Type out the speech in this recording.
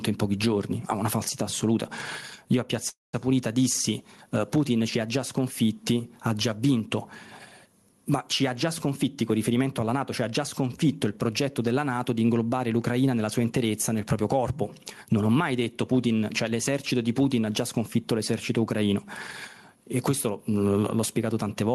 in pochi giorni, ha ah, una falsità assoluta. Io a Piazza Pulita dissi eh, Putin ci ha già sconfitti, ha già vinto, ma ci ha già sconfitti con riferimento alla Nato, cioè ha già sconfitto il progetto della Nato di inglobare l'Ucraina nella sua interezza nel proprio corpo. Non ho mai detto Putin, cioè l'esercito di Putin ha già sconfitto l'esercito ucraino e questo mm, l'ho spiegato tante